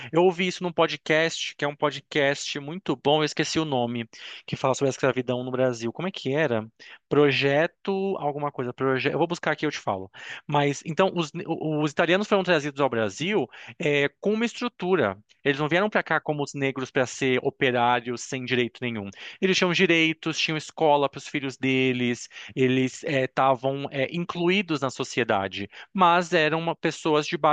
Eu ouvi isso num podcast que é um podcast muito bom, eu esqueci o nome que fala sobre a escravidão no Brasil. Como é que era? Projeto alguma coisa, projeto. Eu vou buscar aqui e eu te falo. Mas então os, os italianos foram trazidos ao Brasil é, com uma estrutura. Eles não vieram para cá como os negros para ser operários sem direito nenhum. Eles tinham direitos, tinham escola para os filhos deles, eles estavam incluídos na sociedade, mas eram uma- pessoas de